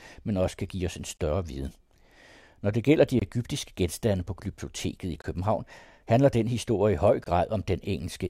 men også kan give os en større viden. Når det gælder de egyptiske genstande på Glyptoteket i København, handler den historie i høj grad om den engelske